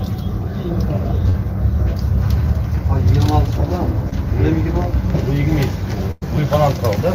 Bu 20. Bu 20. Bu falan kaldı.